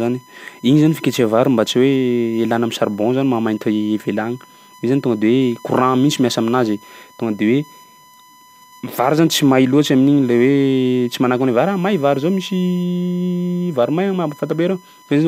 zany. Igny zany fiketreha vary mba tsy hoe ialana am'charbon zany mahamainty vilagny; io zany tonga de hoe courant mihitsy miasa aminazy. Tonga de hoe ny vary zany tsy may loatsy amin'igny ilay hoe tsy manahaky ny vary hoe: ah! may vary zao misy vary may agnambo fatapera ao fa izy